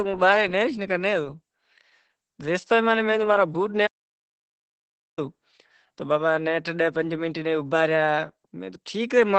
وڑے تو بابا امیں اینے جا وڑے اماں رے رواج میں